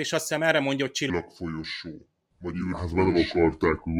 és azt hiszem erre mondja, hogy csillagfolyosó. Vagy űrtörös. Hát már nem akarták,